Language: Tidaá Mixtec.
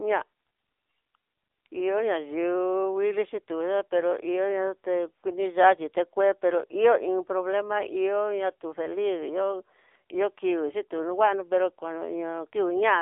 Ña'a, ihó na yu'u, nguili xhituyá pero ihó até kuini xa'á yute kue, pero ihó hu iin problema ihó ña tu feliz ihó kingui xhi tu no nguano, pero koño ña kivii ña'a